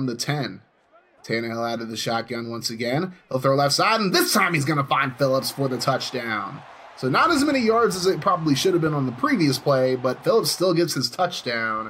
the 10. Tannehill out of the shotgun once again. He'll throw left side, and this time he's going to find Philips for the touchdown. So not as many yards as it probably should have been on the previous play, but Philips still gets his touchdown